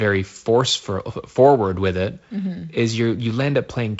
very forceful forward with it, mm-hmm. is you you land up playing